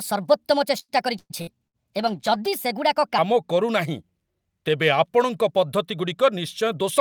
ସର୍ବୋତ୍ତମ ଚେଷ୍ଟା କରିଚାଲିଛି, ଏବଂ ଯଦି ସେଗୁଡ଼ାକ କାମ କରୁନାହିଁ ତେବେ ଆପଣଙ୍କ ପଦ୍ଧତିଗୁଡ଼ିକ ନିଶ୍ଚୟ